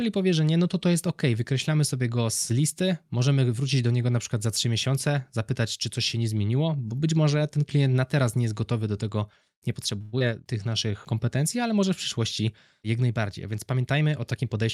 jeżeli powie, że nie, no to to jest ok, wykreślamy sobie go z listy, możemy wrócić do niego na przykład za trzy miesiące, zapytać, czy coś się nie zmieniło, bo być może ten klient na teraz nie jest gotowy do tego, nie potrzebuje tych naszych kompetencji, ale może w przyszłości jak najbardziej. Więc pamiętajmy o takim